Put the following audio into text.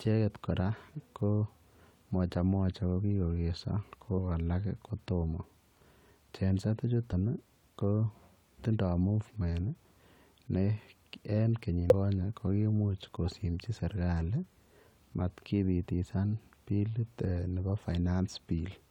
,icheket kora ko mojamoja kokikokeso ko alak komoo, GEN-Z' ichuton koo tindoo movement ne en kenyikonye kokimuch kosimchi serikali matkipitisan bill nepo finance bill